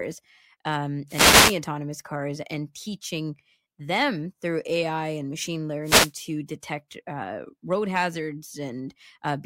um, and semi autonomous cars and teaching them through AI and machine learning to detect uh, road hazards and uh,